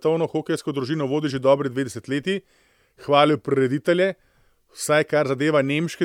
svetovno hokejsko družino vodi že dobri dve desetletji, hvalil prireditelje, vsaj kar zadeva nemški